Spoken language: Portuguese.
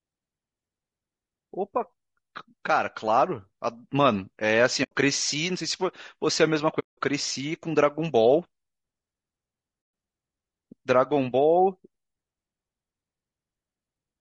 Opa, c- cara, claro. A- Mano, é assim, cresci, não sei se vo- você é a mesma coisa, cresci com Dragon Ball. Dragon Ball.